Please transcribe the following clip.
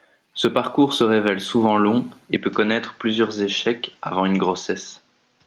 Ce parcours se révèle souvent long et peut connaître plusieurs échecs avant une grossesse.